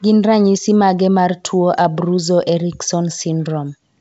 Gin ranyisi mage mar tuo Abruzzo Erickson syndrome?